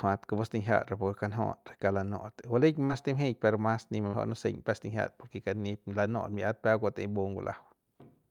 ku pu stinjia rapu kanju re kauk lanu'ut y buleik mas timji'i per mas nip munujuꞌu nuseik peuk stinjia porke nip lanu'u biiat peuk batei mbu ngul'a.